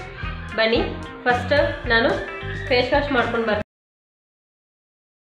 ಬನ್ನಿ ಫಸ್ಟ್ ನಾನು face wash ಮಾಡ್ಕೊಂಡು ಬರ್ತೀನಿ